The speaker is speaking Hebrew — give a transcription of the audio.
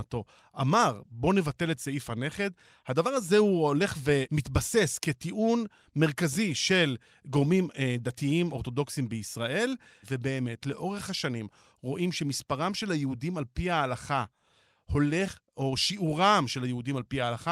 כהונתו, אמר, בוא נבטל את סעיף הנכד. הדבר הזה הוא הולך ומתבסס כטיעון מרכזי של גורמים אה, דתיים אורתודוקסים בישראל, ובאמת, לאורך השנים רואים שמספרם של היהודים על פי ההלכה הולך, או שיעורם של היהודים על פי ההלכה,